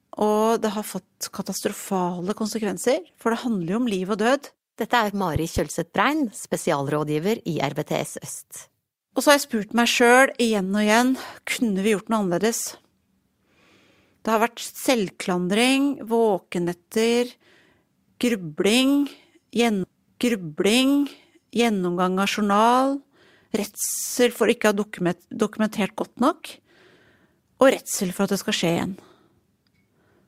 og det har fått katastrofale konsekvenser, for det handler jo om liv og død. Dette er Mari Kjølseth Brein, spesialrådgiver i RBTS Øst. Og så har jeg spurt meg sjøl igjen og igjen, kunne vi gjort noe annerledes? Det har vært selvklandring, våkenetter, grubling, gjennomgang av journal, redsel for ikke å ha dokumentert godt nok, og redsel for at det skal skje igjen.